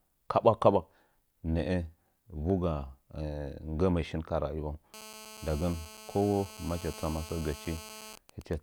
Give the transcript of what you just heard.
kabwa kabwa nə'ə vuga nggəmashin ka rayiwaung ndagən kawo macha tsama səə gachi hɨcha